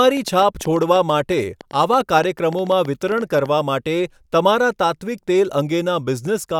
તમારી છાપ છોડવા માટે, આવા કાર્યક્રમોમાં વિતરણ કરવા માટે તમારા તાત્ત્વિક તેલ અંગેના બિઝનેસ